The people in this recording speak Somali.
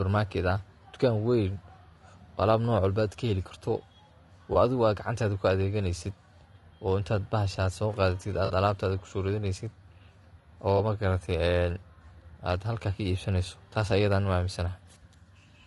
supermarket ah, tukan weyn oo Alab noc walba ad kaheli karto oo ad adigu gacantada ku adeegganeysid oo intad bahashas soo qadatid alabtada kusoridaneysid oo magarata ee ad halka ka ibsaneyso. taas ayada ayan u aminsana